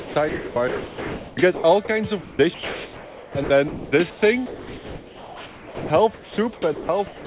Thai barbecue. You get all kinds of dishes and then this thing. It's half soup and half